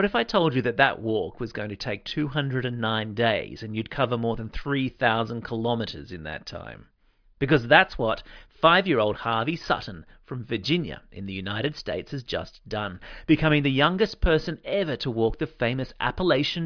if I told you that that walk was going to take 209 days and you'd cover more than 3,000 kilometres in that time? Because that's what five year old Harvey Sutton from Virginia in the United States has just done, becoming the youngest person ever to walk the famous Appalachian